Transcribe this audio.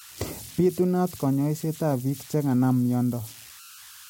Bitunaat konyoisetab biik che kanam myanto